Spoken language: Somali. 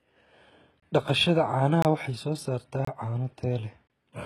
Dhaqashada caanaha waxay soo saartaa caano tayo leh.